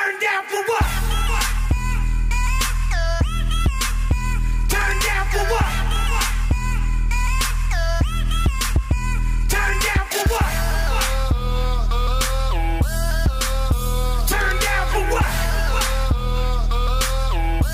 down for what?